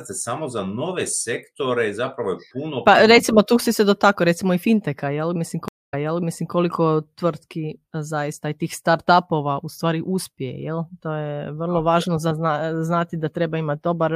se samo za nove sektore zapravo je puno... Pa recimo tu si se dotako, recimo i finteka, jel? Mislim koliko tvrtki e, zaista i tih startupova u stvari uspije, jel? To je vrlo važno za znati da treba imati dobar